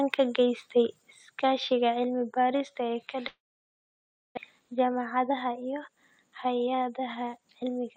ka geysta iskaashiga cilmi-baarista ee ka jaamacadaha iyo hay'adaha caalamiga